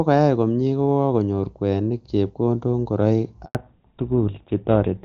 Chekoai komnye kokonyor kweinik, chepkondok, ngoroik aka tuguk chetoretiy